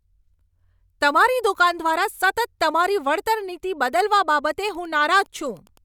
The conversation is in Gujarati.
તમારી દુકાન દ્વારા સતત તમારી વળતર નીતિ બદલવા બાબતે હું નારાજ છું.